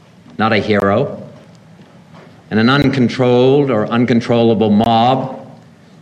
not a hero. And an uncontrolled or uncontrollable mob